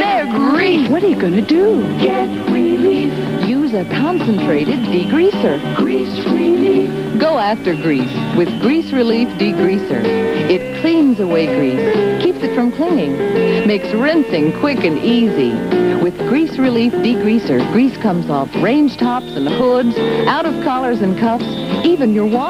there, grease. What are you going to do? Get relief. Use a concentrated degreaser. Grease relief. Go after grease with Grease Relief Degreaser. It cleans away grease, keeps it from clinging, makes rinsing quick and easy. With Grease Relief Degreaser, grease comes off range tops and hoods, out of collars and cuffs, even your water.